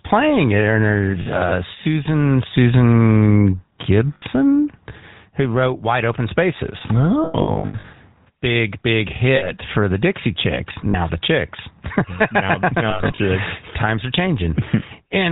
playing it, and her uh, Susan Susan Gibson, who wrote Wide Open Spaces. Oh big, big hit for the Dixie Chicks. Now the Chicks. now, now the Chicks. Times are changing. and